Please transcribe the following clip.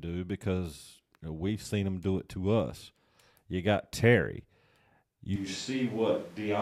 do because you know, we've seen him do it to us. You got Terry. You see what